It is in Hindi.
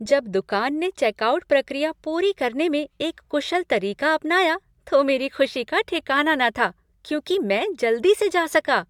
जब दुकान ने चेकआउट प्रक्रिया पूरी करने में एक कुशल तरीका अपनाया तो मेरी खुशी का ठिकाना न था क्योंकि मैं जल्दी से जा सका।